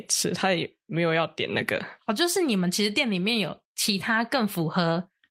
吃，他也没有要点那个。哦，就是你们其实店里面有其他更符合